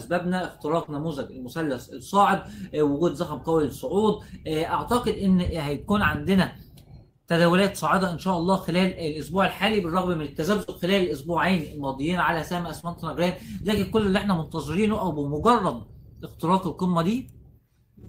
اسبابنا اختراق نموذج المثلث الصاعد آه، وجود زخم قوي للصعود آه، اعتقد ان هيكون عندنا تداولات صاعدة إن شاء الله خلال الأسبوع الحالي بالرغم من التذبذب خلال الأسبوعين الماضيين على سهم أسمنت نجران لكن كل اللي احنا منتظرينه أو بمجرد اختراق القمة دي